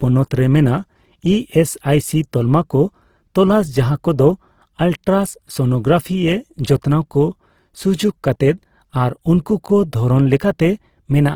ᱯᱚᱱᱚᱛ ᱨᱮ ᱢᱮᱱᱟᱜ ᱤᱹᱮᱥᱹᱟᱭᱹᱥᱤ ᱛᱟᱞᱢᱟ ᱠᱚ ᱛᱚᱞᱟᱥ ᱡᱟᱦᱟᱸ ᱠᱚᱫᱚ ᱟᱞᱴᱨᱟᱥ ᱱᱚᱱᱳᱜᱨᱟᱯᱷᱤ ᱮ ᱡᱚᱛᱱᱟᱣ ᱠᱚ ᱥᱩᱡᱩᱠ ᱠᱟᱛᱮᱫ ᱟᱨ ᱩᱱᱠᱩ ᱠᱚ ᱫᱷᱚᱨᱚᱱ ᱞᱮᱠᱟᱛᱮ ᱢᱮᱱᱟᱜᱼᱟ